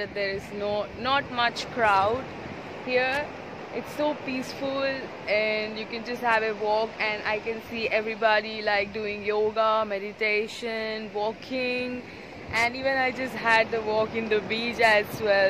that there is no not much crowd here it's so peaceful and you can just have a walk and I can see everybody like doing yoga, meditation, walking and even I just had the walk in the beach as well